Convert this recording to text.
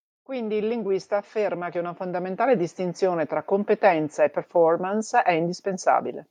Quindi il linguista afferma che una fondamentale distinzione tra competenza e "performance" è indispensabile.